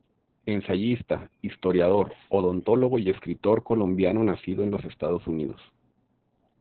Ensayista, historiador, odontólogo y escritor colombiano nacido en Los Estados Unidos.